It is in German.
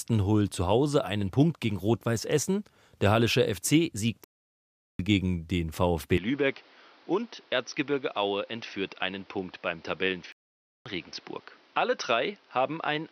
holt zu Hause einen Punkt gegen Rot-Weiß Essen, der Hallische FC siegt gegen den VfB Lübeck und Erzgebirge Aue entführt einen Punkt beim Tabellenführer Regensburg. Alle drei haben ein